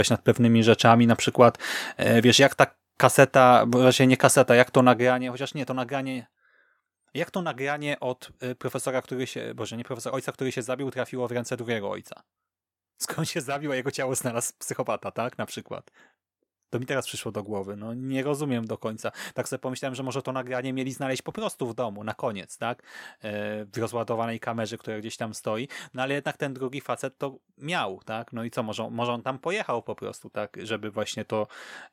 nad pewnymi rzeczami, na przykład, wiesz, jak ta kaseta, raczej nie kaseta, jak to nagranie, chociaż nie, to nagranie jak to nagranie od y, profesora, który się, boże, nie profesora, ojca, który się zabił, trafiło w ręce drugiego ojca? Skąd się zabił, a jego ciało znalazł psychopata, tak? Na przykład. To mi teraz przyszło do głowy. No nie rozumiem do końca. Tak sobie pomyślałem, że może to nagranie mieli znaleźć po prostu w domu, na koniec, tak? E, w rozładowanej kamerze, która gdzieś tam stoi. No ale jednak ten drugi facet to miał, tak? No i co, może, może on tam pojechał po prostu, tak? Żeby właśnie to